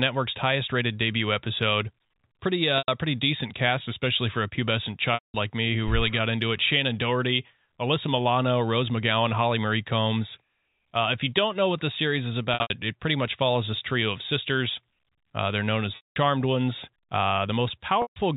network's highest rated debut episode. Pretty uh pretty decent cast, especially for a pubescent child like me who really got into it. Shannen Doherty Alyssa Milano, Rose McGowan, Holly Marie Combs. Uh, if you don't know what the series is about, it, it pretty much follows this trio of sisters. Uh, they're known as Charmed Ones, uh, the most powerful